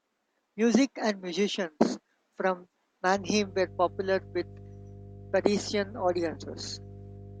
Music and musicians from Mannheim were popular with Parisian audiences.